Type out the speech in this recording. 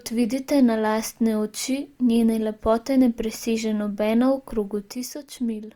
vidite na lastne oči, njene lepote ne preseže nobena v krogu tisoč milj.